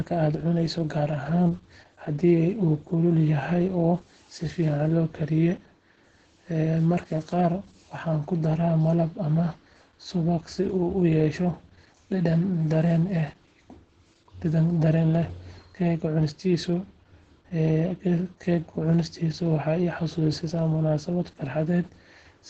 marka aad cunayso gaar ahaan haddii uu kulul yahay oo si fiican loo kariyay mararka qaar waxaan ku daraa malab ama subag si uu u yeesho dhadhan dheeraad ah keegga cunistiisu waxay i xasuusisaa munaasabado farxadeed